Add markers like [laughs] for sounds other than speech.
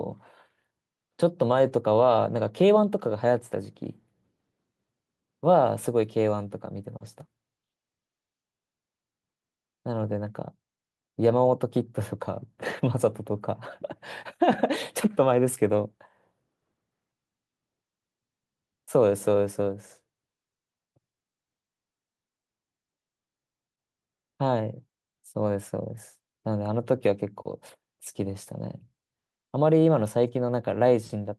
ど、ちょっと前とかは、なんか K1 とかが流行ってた時期は、すごい K1 とか見てました。なので、なんか、山本キッドとか、[laughs] マサトとか [laughs] ちょっと前ですけど、そうです、そうです、そうです。はい。そうです、そうです。なので、あの時は結構好きでしたね。あまり今の最近のなんか、ライジンだ